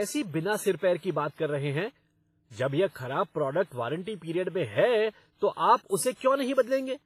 कैसी बिना सिर पैर की बात कर रहे हैं? जब यह खराब प्रोडक्ट वारंटी पीरियड में है तो आप उसे क्यों नहीं बदलेंगे?